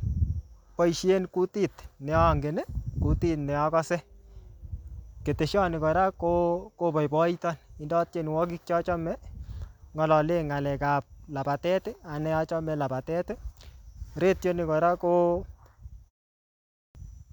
boisien kutit ne angen, kutit ne akase. Ketesiot ni kora, koboiboiton. Indoi tienwogik che achame. Ngalale ng'alekap labatet. Anee achame labatet. Redio ni kora, ko